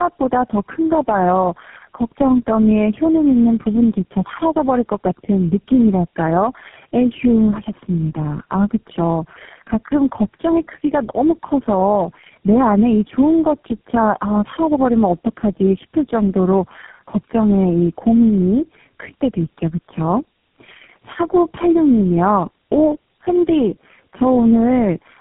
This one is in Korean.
씨앗보다 더 큰가 봐요. 걱정 더미의 효능 있는 부분조차 사라져버릴 것 같은 느낌이랄까요? 에휴 하셨습니다. 아 그쵸. 가끔 걱정의 크기가 너무 커서 내 안에 이 좋은 것조차 아, 사라져버리면 어떡하지 싶을 정도로 걱정의 이 고민이 클 때도 있죠. 그쵸? 4986님이요. 오, 한디, 저 오늘